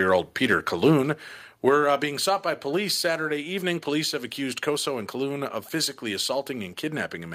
year old Peter Kaloon were uh, being sought by police Saturday evening. Police have accused Koso and Kaloon of physically assaulting and kidnapping a